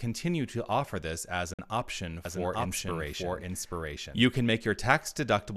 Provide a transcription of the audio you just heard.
continue to offer this as an option for inspiration. You can make your tax deductible